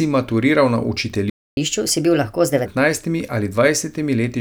maturiral na učiteljišču, si bil lahko z devetnajstimi ali dvajsetimi leti